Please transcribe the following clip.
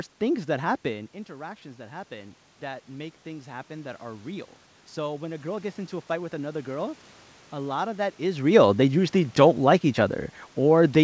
things that happen, interactions that happen that make things happen that are real. So when a girl gets into a fight with another girl, a lot of that is real. They usually don't like each other or they